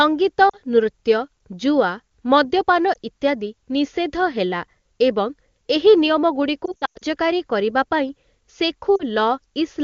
ସଂଗୀତ, ନୃତ୍ୟ, ଜୁଆ, ମଦ୍ୟପାନ ଇତ୍ୟାଦି ନିଷେଧ ହେଲା, ଏବଂ ଏହି ନିୟମଗୁଡ଼ିକୁ କାର୍ଯ୍ୟକାରୀ କରିବା ପାଇଁ ଶେଖୁ'ଲ